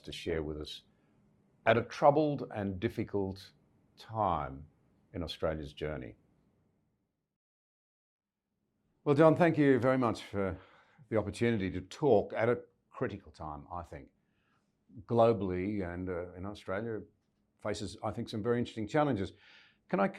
to share with us at a troubled and difficult time in Australia's journey. Well, John, thank you very much for the opportunity to talk at a critical time, I think. Globally and uh, in Australia faces, I think, some very interesting challenges. Can I